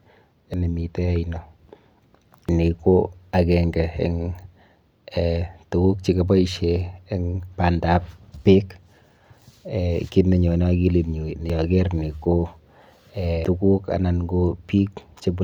nemite oino. Ni ko akenke eng um tuguk chekiboishe eng bandab beek.[um] Kit nenyone akilinyu yaker ni ko um tuguk anan ko biik chebune